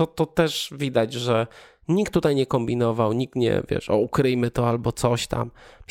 to też widać, że nikt tutaj nie kombinował, nikt nie, wiesz, o ukryjmy to albo coś tam,